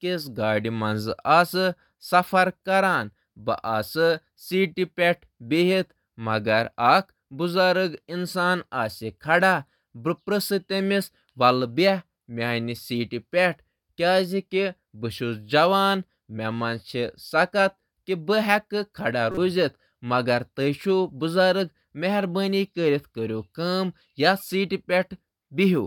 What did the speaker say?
بسہِ منٛز سفر کران تہٕ بہٕ چھُس بسہِ منٛز بِہِتھ، مےٚ وُچھ اکھ بُزرگ نفر یُس سُہ بسہِ منٛز کھڑا چھُ۔ مےٚ ووٚن تٔمِس سیٹَس پٮ۪ٹھ بِہِتھ تِکیٛازِ تُہۍ چھِو اکھ بُزرگ نفر۔